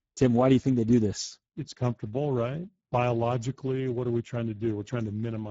Tim, why do you think they do this? It's comfortable, right? biologically, what are we trying to do? We're trying to minimize